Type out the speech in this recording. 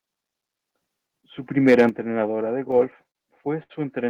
Su primera entrenadora de golf fue su